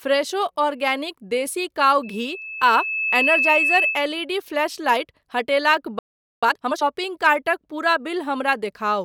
फ़्रेशो organic desi cow ghee आ Energizer L E D flashlight हटेलाक बाद हमर शॉपिंग कार्टक पूरा बिल हमरा देखाउ।